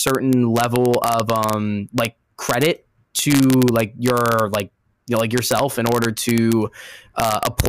certain level of um like credit to like your like you know, like yourself in order to uh,